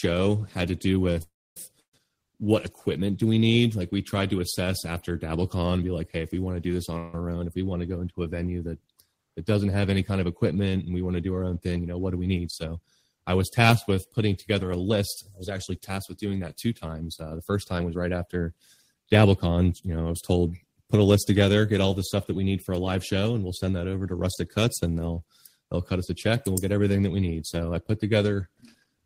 show had to do with what equipment do we need? Like we tried to assess after DabbleCon, be like, hey, if we want to do this on our own, if we want to go into a venue that that doesn't have any kind of equipment and we want to do our own thing, you know, what do we need? So I was tasked with putting together a list. I was actually tasked with doing that two times. Uh, the first time was right after DabbleCon. You know, I was told put a list together, get all the stuff that we need for a live show, and we'll send that over to Rustic Cuts, and they'll they'll cut us a check, and we'll get everything that we need. So I put together